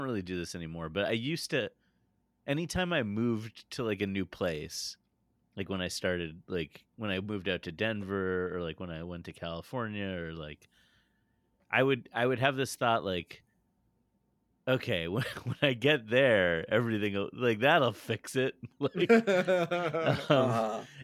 really do this anymore, but I used to anytime I moved to like a new place, like when I started like when I moved out to Denver or like when I went to California or like I would I would have this thought like okay, when, when I get there, everything like that'll fix it. like, um, uh,